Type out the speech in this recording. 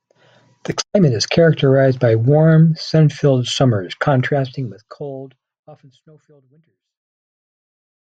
The climate is characterized by warm, sun-filled summers contrasting with cold, often snow-filled winters.